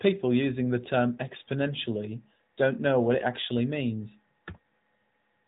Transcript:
people using the term "exponentially" don't know what it actually means.